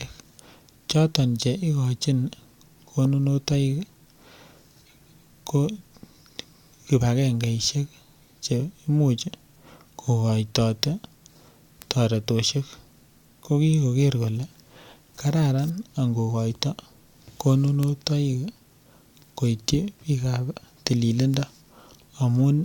choto cheikochin konunutoik ko kipakengeishek che imuuch kokoitoi toretoshek kokikoker kole kararan angikoito konunutoik koityi biikab tililindo amu